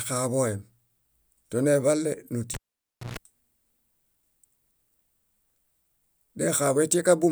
exaḃõem. Toneḃale? Nótis. Dexãḃõ etiekabuma,